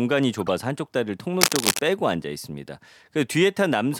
공간이 좁아서 한쪽 다리를 통로 쪽으로 빼고 앉아 있습니다. 그 뒤에 탄 남성이